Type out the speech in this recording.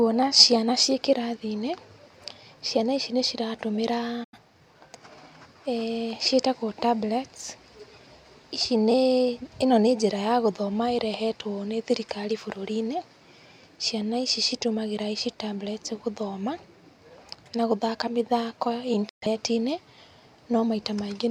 Nguona ciana ciĩ kĩrathinĩ. Ciana ici nĩ ciratũmĩra, ciĩtagwo tablets. Ĩno nĩ njĩra ya gũthoma ĩrehetwo nĩ thirikari bũruriinĩ. Ciana ici citũmagĩra ici tablets gũthoma na gũthaka mĩthako intanetiinĩ. No maita maingĩ